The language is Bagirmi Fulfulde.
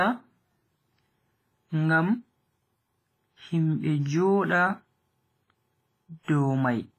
ngam himbe jooda dow mai.